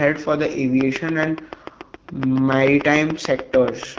ahead for the aviation and maritime sectors